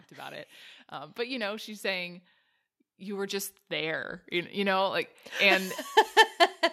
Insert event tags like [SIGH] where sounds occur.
about it. Um, but, you know, she's saying, you were just there, you, you know, like, and [LAUGHS]